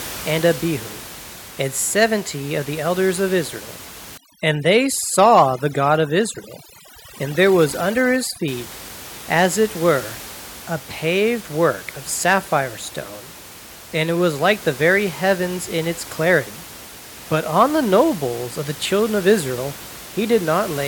and Abihu and seventy of the elders of Israel. And they saw the God of Israel, and there was under his feet, as it were, a paved work of sapphire stone, and it was like the very heavens in its clarity. But on the nobles of the children of Israel he did not lay